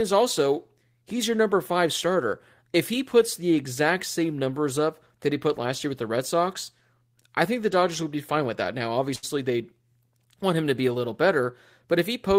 is also, he's your number five starter. If he puts the exact same numbers up that he put last year with the Red Sox, I think the Dodgers would be fine with that. Now, obviously, they want him to be a little better, but if he posts